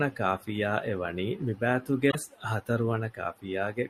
ކާފިޔާ އެ ވަނީ މި ބައިތުގެ ވެސް ހަތަރުވަނަ ކާފިޔާގެ